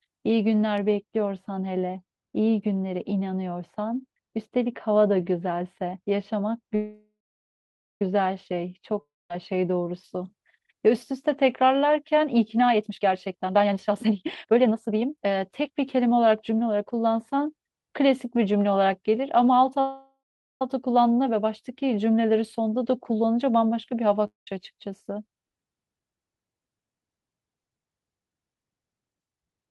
iyi günler bekliyorsan hele, iyi günlere inanıyorsan, üstelik hava da güzelse, yaşamak güzel şey, çok güzel şey doğrusu. Ya üst üste tekrarlarken ikna etmiş gerçekten. Ben yani şahsen böyle nasıl diyeyim e, tek bir kelime olarak cümle olarak kullansan klasik bir cümle olarak gelir. Ama alt alta kullandığında ve baştaki cümleleri sonda da kullanınca bambaşka bir hava açıkçası.